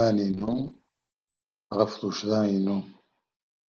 iman-inu ɣef tuccḍa-inu.